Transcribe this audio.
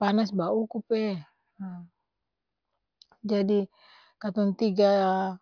panas ba ukup jadi katong tiga